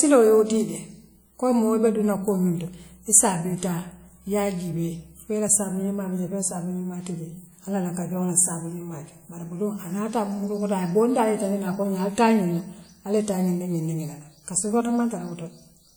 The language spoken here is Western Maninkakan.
siloo ye woo diile ko mool be duŋna kuool minte issaa biitaa yaa jiibee fo ila sabuňimmaa bijee fo ila sabuňimmaa tijee allah laka joo le saabuňimmaa ti bare mundoo anaata a amundoo koto aye doo leta yitandi a koo ňiye alyee taa ňin ne al yee taa ňiŋdii ňiŋ ňiŋdii nanan kassubooto man kee a kototi